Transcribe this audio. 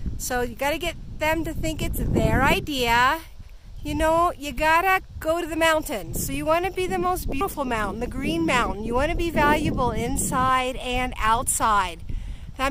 So you got to get them to think it's their idea you know, you gotta go to the mountains. So you wanna be the most beautiful mountain, the green mountain. You wanna be valuable inside and outside. That